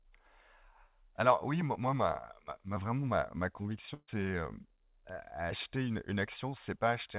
Alors oui, moi, vraiment, ma, conviction, c'est acheter une, une action, c'est pas acheter